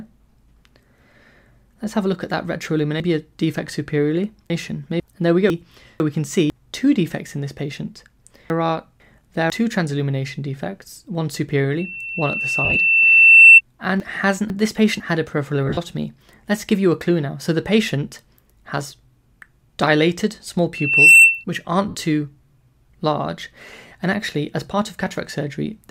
Let's have a look at that retroillumination, maybe a defect superiorly. And there we go, we can see two defects in this patient. There are two transillumination defects, one superiorly, one at the side. And this patient hasn't had a peripheral iridotomy. Let's give you a clue now. So the patient has dilated small pupils, which aren't too large, and actually, as part of cataract surgery,